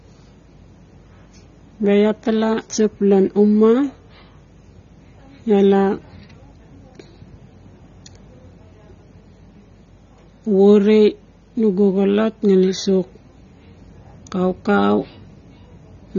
Bia iaa ta laa tsap lan uma iaa laa wore nugu xolot ngali sok kaukau